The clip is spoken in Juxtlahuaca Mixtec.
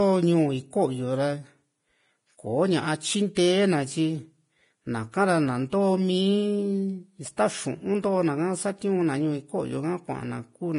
ñuu iko´yo ra koña tyinte na tyi naka ra na ntoomi ista xu´un ntona satiu´na ñuu iko´yo ha kuana ku´na